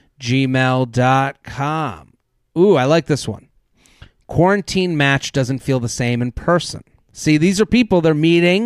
gmail.com. Ooh, I like this one. Quarantine match doesn't feel the same in person. See, these are people they're meeting.